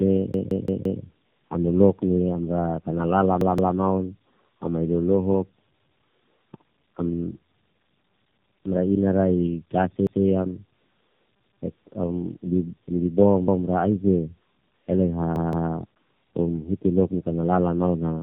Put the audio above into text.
am lolok ni amra kanal lala maun, amai lolohok amra ina re kase am omlibom ra aife eleiha omhute lok ni kanal lala mauna